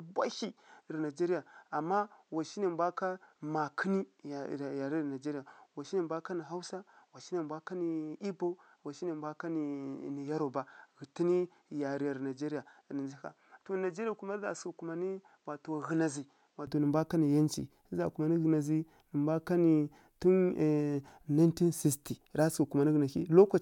bwahyi rǝ nigeria. Ama wa shi nai mbwa ká makǝn yariyi rǝ nigeria. Wa shi nai mbwa kanǝ hausa, wa shi nai mbwa kanǝ ibo, wa shi nai mbwa kanǝ nǝ yaroba. Ghǝtǝnǝ yariya rǝ nigeria a nigeria, to nigeria kuma rǝ za sǝghǝ kumanǝ wato ghǝna zǝ wato nǝ mbwa kanǝ yanci, zha kumanǝ ghǝna zǝ, nǝ mbwa kanǝ tun nineteen sixty ra sǝghǝ kumanǝ ghǝna zǝ, lokaca